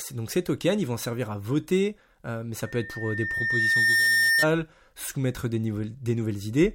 donc ces tokens, ils vont servir à voter, euh, mais ça peut être pour euh, des propositions gouvernementales, soumettre des nouvelles idées,